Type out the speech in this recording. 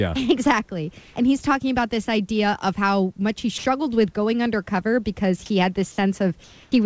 Yeah, exactly. And he's talking about this idea of how much he struggled with going undercover because he had this sense of he